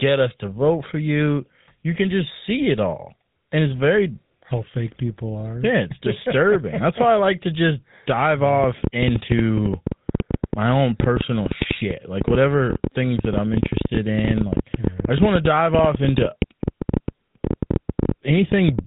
get us to vote for you. You can just see it all, and it's very how fake people are. Yeah, it's disturbing. That's why I like to just dive off into my own personal shit, like whatever things that I'm interested in. Like, mm. I just want to dive off into anything